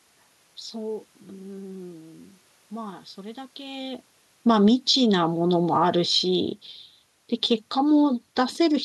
そう、うーん。まあ、それだけ、まあ、未知なものもあるし、で、結果も出せる